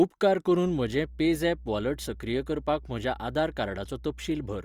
उपकार करून म्हजें पेझॅप वॉलट सक्रिय करपाक म्हज्या आधार कार्डाचो तपशील भर.